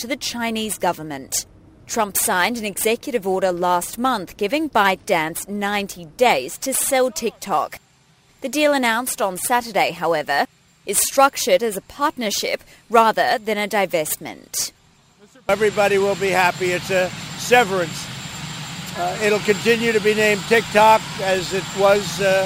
to the Chinese government. Trump signed an executive order last month giving ByteDance 90 days to sell TikTok. The deal announced on Saturday, however, is structured as a partnership rather than a divestment. Everybody will be happy. It's a severance uh, it'll continue to be named TikTok as it was uh,